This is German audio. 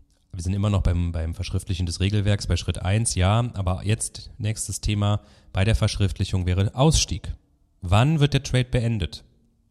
wir sind immer noch beim, beim Verschriftlichen des Regelwerks, bei Schritt 1, ja, aber jetzt nächstes Thema bei der Verschriftlichung wäre Ausstieg. Wann wird der Trade beendet?